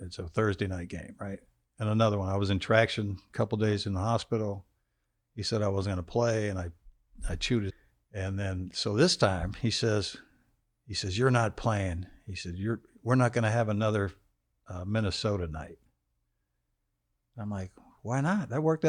it's a Thursday night game, right? And another one. I was in traction a couple days in the hospital. He said I wasn't going to play, and I I chewed his And then so this time he says he says you're not playing. He said you're we're not going to have another uh, Minnesota night. I'm like, why not? That worked